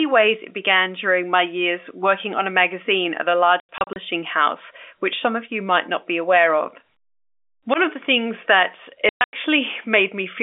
ways, it began during my years working on a magazine at a large publishing house, which some of you might not be aware of. One of the things that it actually made me